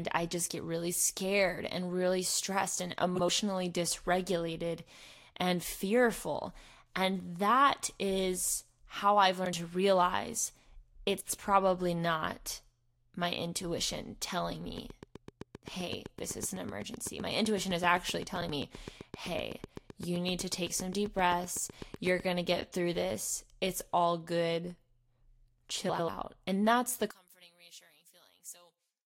I just get really scared and really stressed and emotionally dysregulated and fearful. And that is how I've learned to realize it's probably not my intuition telling me, hey, this is an emergency. My intuition is actually telling me, hey, you need to take some deep breaths. You're going to get through this. It's all good. Chill out. And that's the comforting, reassuring feeling. So,